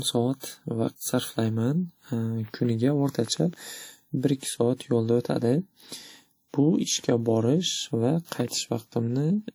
soat vaqt sarflayman. Kuniga o'rtacha bir ikki soat yo'lda o'tadi. Bu ishga borish va qaytish vaqtimni